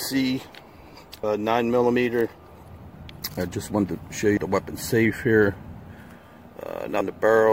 uh, 9 millimeter I just wanted to show you the weapon's safe here uh, nothing in the barrel